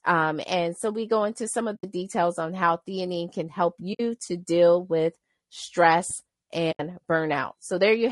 Um, and so we go into some of details on how theanine can help you to deal with stress and burnout. So there you